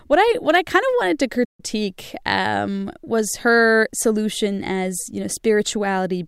What I what I kind of wanted to critique um, was her solution as you know spirituality